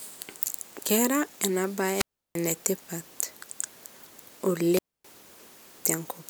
Kera enabae enetipat tenkop